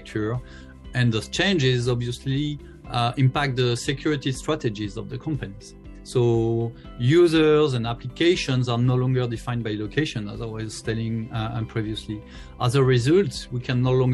and those changes obviously uh, impact the security strategies of the companies. So users and applications are no longer defined by location, as I was telling uh, previously. As a result, we can no longer